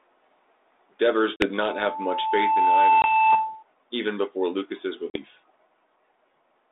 Devers did not have much faith in either them, even before Lucas' relief.